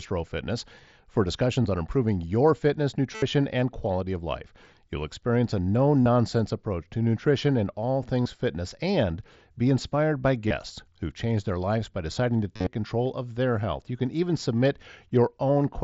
Row Fitness, for discussions on improving your fitness, nutrition, and quality of life. You'll experience a no nonsense approach to nutrition and all things fitness and be inspired by guests who changed their lives by deciding to take control of their health. You can even submit your own